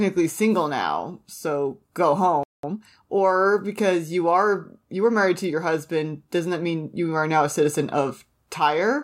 technically single now, so go home. Or because you are you were married to your husband, doesn't that mean you are now a citizen of Tyre?